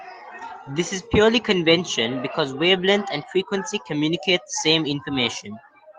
This is purely convention because wavelength and frequency communicate the same information.